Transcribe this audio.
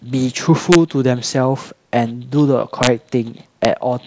be truthful to themselves and do the correct thing at all